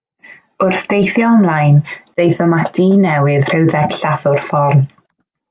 Wrth deithio ymlaen, daethom at dŷ newydd rhyw ddegllath o'r ffordd.